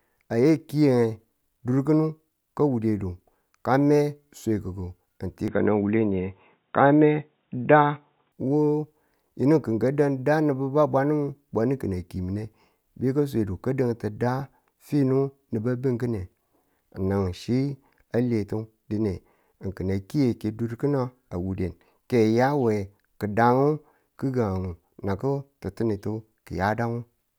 a ya a kiye dur kunu ka wudedu ka me sweki̱ku ng ti ka wuleni ka me dawu yinukin ka dang da nibu. bwanu kini a kimiye be ka swedu ka dan ti da finu nubu a bi̱n ki ne na chi a len tu dine kin a kiye durkinin a wude ke a yewa gi̱dan na ti̱tinitu kiyadang.